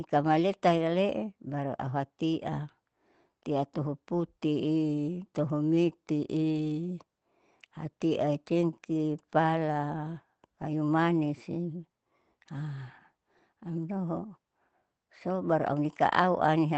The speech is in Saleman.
niakaeta iyale'e baru auhatia hatia tohoputi i, totho meti'i hatia iti cengkih, pala kayumanisi amloho sou baru niaka ua